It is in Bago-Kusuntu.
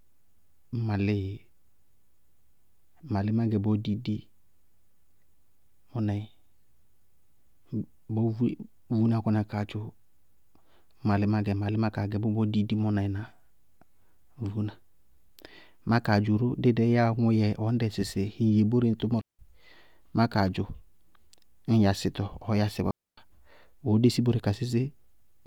ñ ma líɩ, ma líɩ má gɛ bɔɔ díí di mʋ na í. Bɔɔ vuúnaá kɔníya kaa dzʋ dɩ lɛkínamɛ, ñŋ ma lí má kaa gɛ, ma lí má kaa gɛ bʋ bɔɔ díí di mʋ na í na vuúna, má kaa dzʋ ró dí dɛɛ yɛyá ɔŋʋʋ yɛ ʋñdɛ sɩ hiiye bóre tʋmʋrɛ, má kaa dzʋ, ñŋ yasítɔ ɔɔ yasí ɔɔ dési bóre ka sísí,